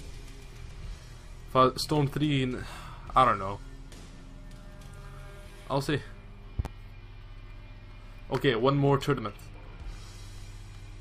For Storm 3, I don't know. I'll see. Okay, one more tournament.